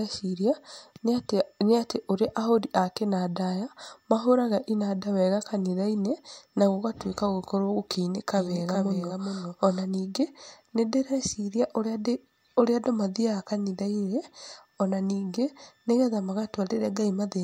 ndĩreciria, nĩ atĩ nĩ atĩ ũrĩa ahũri a kĩnanda, mahũraga inanda wega kanitha-inĩ, na gũgatuĩka gũkorwo gũkĩinĩka wega mũno, ona ningĩ, nĩ ndĩreciria ũrĩa andũ mathiaga kanitha-inĩ, ona ningĩ nĩgetha magatwarĩre Ngai mathĩna